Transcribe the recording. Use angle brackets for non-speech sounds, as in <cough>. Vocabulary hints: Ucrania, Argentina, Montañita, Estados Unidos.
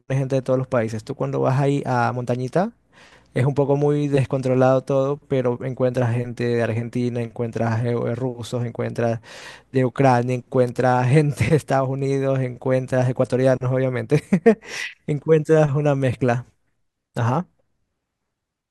gente de todos los países. Tú cuando vas ahí a Montañita, es un poco muy descontrolado todo, pero encuentras gente de Argentina, encuentras eh, eh, rusos, encuentras de Ucrania, encuentras <laughs> gente de Estados Unidos, encuentras ecuatorianos, obviamente. <laughs> Encuentras una mezcla. Ajá.